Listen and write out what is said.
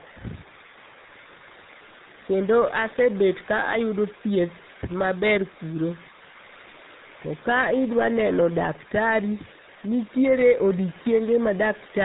kendo asebet ka ayudo thieth maber kuro to ka dwa neno daktari, to nitie odichienge ma daktari